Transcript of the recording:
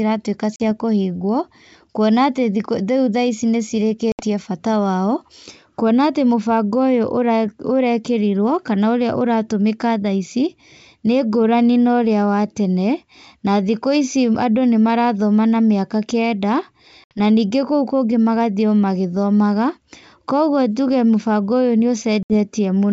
nĩciratuĩka cikũhingwo, kuona atĩ rĩu thaa ici nĩcirĩkĩtie bata wa o, kuona atĩ mũbango ũyũ ũrekĩrirwo kana ũrĩa ũratũmĩka thaa ici nĩngũrani na ũrĩa wa tene na thikũ ici andũ nĩ marathoma na mĩaka kenda, na ningĩ kũu kũngĩ magathiĩ o magĩthomaga, kogwo njuge mũbango ũyũ nĩ ũcenjetie mũno.